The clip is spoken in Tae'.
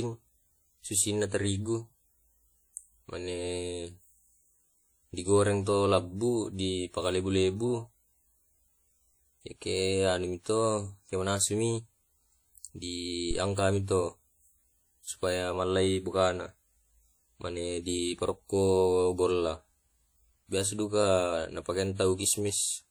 susinna terigu manne digoreng to labbu di pakalebu-lebu, yakke anumi to so manasumi diangkat mi to supaya mallei bukana mane diparokko golla. Biasa duka na pakean tau kismis.